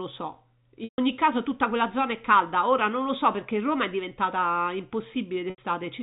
lo so. In ogni caso tutta quella zona è calda, ora non lo so perché Roma è diventata impossibile d'estate, ci